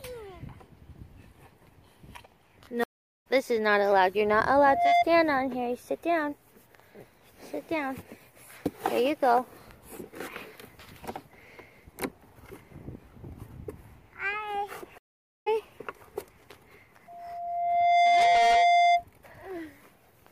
No, this is not allowed. You're not allowed to stand on here. You sit down. Sit down. There you go. Hi. Say hi, Mom.